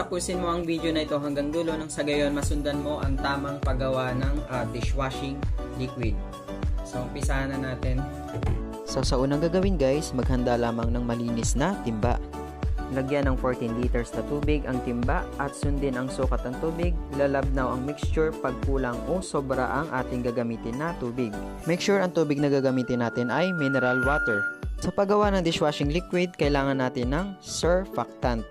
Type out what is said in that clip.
tapusin mo ang video na ito hanggang dulo nang sa gayon masundan mo ang tamang paggawa ng uh, dishwashing liquid. So umpisahan na natin. So sa unang gagawin guys, maghanda lamang ng malinis na timba. Lagyan ng 14 liters na tubig ang timba at sundin ang sukat ng tubig, lalabnaw ang mixture pag kulang o sobra ang ating gagamitin na tubig. Make sure ang tubig na gagamitin natin ay mineral water. Sa paggawa ng dishwashing liquid, kailangan natin ng surfactant.